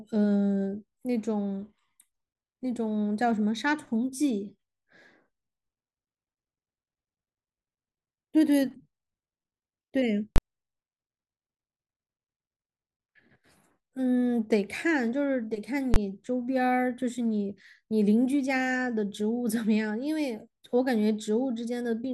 嗯、那种，那种叫什么杀虫剂？对对对，嗯，得看，就是得看你周边儿，就是你你邻居家的植物怎么样，因为我感觉植物之间的病